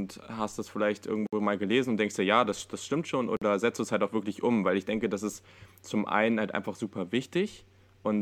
und hast das vielleicht irgendwo mal gelesen und denkst dir, ja, das, das stimmt schon oder setzt du es halt auch wirklich um, weil ich denke, das ist zum einen halt einfach super wichtig und,